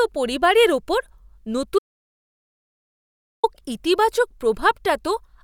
পরিবারের ওপর নতুন ইতিবাচক প্রভাবটা তো